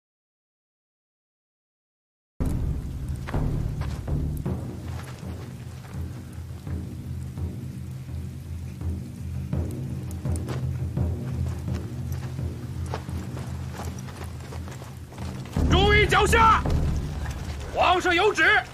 皇上有旨，